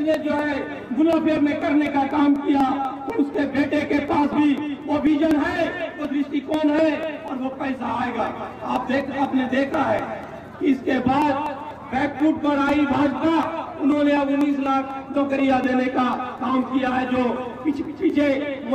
जिसने जो है मुनाफे में करने का काम किया तो उसके बेटे के पास भी वो विजन है वो दृष्टिकोण है और वो पैसा आएगा आप देख आपने देखा है इसके बाद बैकफुट पर आई भाजपा उन्होंने अब उन्नीस लाख नौकरिया देने का काम किया है जो पीछे पीछे